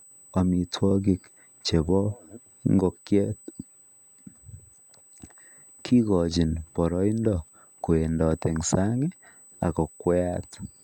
omitwokik chebo ngokiet kigochin boroindo kowendot en sang ako kwayat